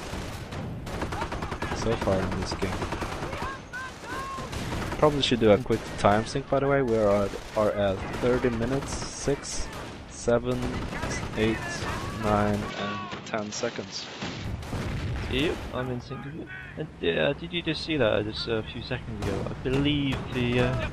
so far in this game. Probably should do a quick time sync by the way, we are at, are at 30 minutes, 6, 7, 8, 9 and 10 seconds. Yep, I'm in sync with you. uh, did you just see that just a few seconds ago? I believe the